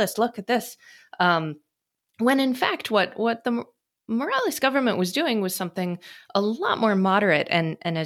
Look at this. Um, when in fact, what what the Morales government was doing was something a lot more moderate and and as